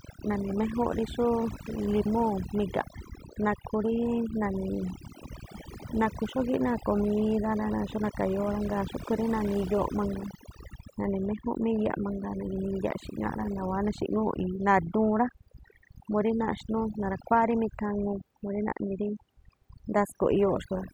na̱ni̱ méjúṉ ri xúú limúu̱ migaꞌ, nakhu rí na̱ni̱, nakhu xógíꞌ náa̱ komidá rá rá xú nakayóó rá. Ngaa̱ xúꞌkhu̱ rí na̱ni̱ iyooꞌ mangaa, nani̱ méjúnꞌ má iyaꞌ mangaa, gi̱nii iyaꞌ ixi̱ꞌŋáꞌ rá, ndawáá na̱xi̱ŋúu̱ꞌ na̱duun rá, murí naxnúú narakhuáá rí mithaŋuu murí naꞌni rí ndasko̱ꞌ iyoo xúꞌkhui̱ rá.